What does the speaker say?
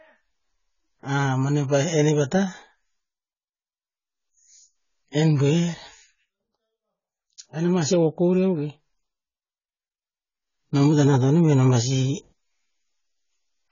A maneh pa'he enn i po tah, enn buer, enn maseu kokorio neh. Nom bata nam enom pasi